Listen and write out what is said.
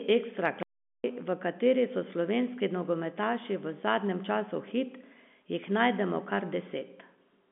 ekstra v kateri so slovenski nogometaši v zadnjem času hit, jih najdemo kar deset.